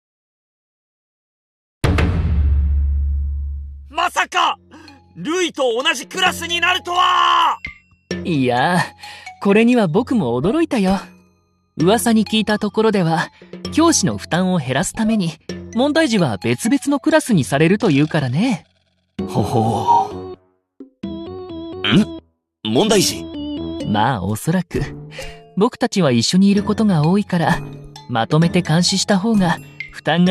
まさかルイと同じクラスになるとはいやこれには僕も驚いたよ噂に聞いたところでは教師の負担を減らすために問題児は別々のクラスにされるというからねほほう問題児まあおそらく僕たちは一緒にいることが多いからまとめて監視した方が負担が